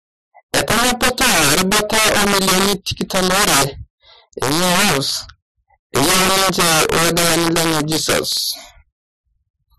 Etanya poto erubata oo millionini 22 eingúa wolves eyieu ninje oladalani lenye Jesus